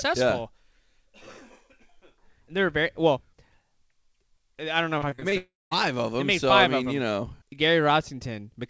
successful. they were very well. I don't know if I can. They five of them. They made so five I mean, of them. you know, Gary Rossington,